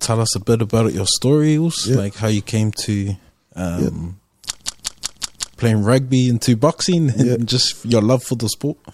tell us a bit about your stories, like how you came to um, playing rugby into boxing, and just your love for the sport.